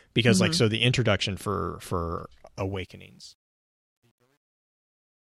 Because mm-hmm. like so the introduction for for Awakenings the very first thing you